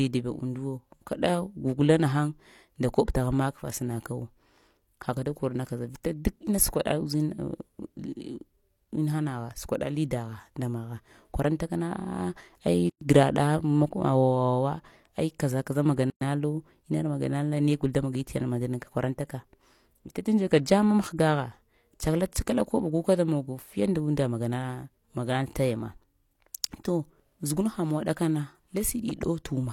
dai-daibu unduwo kaɗa gugela nahaŋ nda koɓ təhəŋ makfa sənakawo haka dakarna kaza. Vita dək inna səkwaɗalo inahanagha səkwaɗa li dagha nda magha kwarantakana a'a ai dara daɗa aŋ makowa-wa-wawa ai kaza-kaza maganalo ne maganal na ne gol da magi ta yaɗ man mandani? Kə kwarantaka nja njaka dzamma məhgagha tsakala-tsakalaka koɓo guka da mogo fiye nda unnda magana-maga taya ma, to zugunhamuwa ɗakana lasiɗi dowte umma.